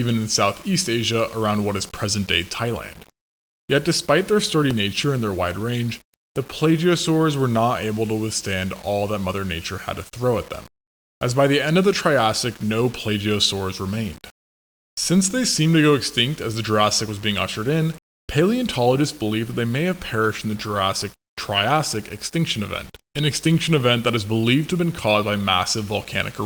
even in Southeast Asia around what is present day Thailand. Yet, despite their sturdy nature and their wide range, the plagiosaurs were not able to withstand all that Mother Nature had to throw at them, as by the end of the Triassic, no plagiosaurs remained. Since they seemed to go extinct as the Jurassic was being ushered in, paleontologists believe that they may have perished in the Jurassic Triassic extinction event, an extinction event that is believed to have been caused by massive volcanic